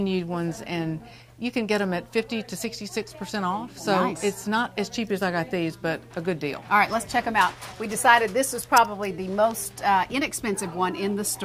ones and you can get them at 50 to 66% off. So nice. it's not as cheap as I got these, but a good deal. All right, let's check them out. We decided this is probably the most uh, inexpensive one in the